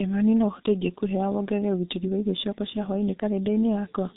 kĩmani no ũhote ingĩkũhoya wongerere ũgitĩri wa irio ciakwa cia hwaĩinĩ karenda-inĩ yakwa